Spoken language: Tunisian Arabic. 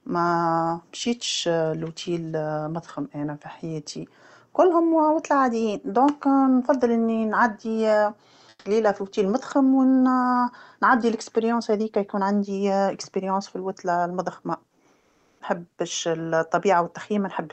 ما- مشيتش لفندق مضخم أنا في حياتي، كلهم أوتالات عاديين، إذن نفضل أني نعدي ليله في أوتال مضخم ون- نعدي التجربة هاذيكا يكون عندي تجربة في اللوتله المضخمه، ما نحبش الطبيعه والتخييم، ما نحبش